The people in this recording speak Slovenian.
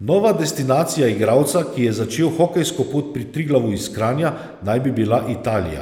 Nova destinacija igralca, ki je začel hokejsko pot pri Triglavu iz Kranja, naj bi bila Italija.